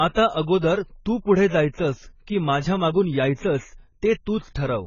आता अगोदर तू पुढे जायचंस की माझ्यामागून यायचंस ते तूच ठरव.